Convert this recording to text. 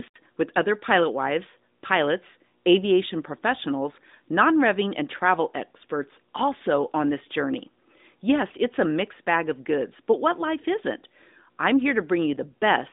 with other pilot wives, pilots, aviation professionals, non revving, and travel experts also on this journey. Yes, it's a mixed bag of goods, but what life isn't? I'm here to bring you the best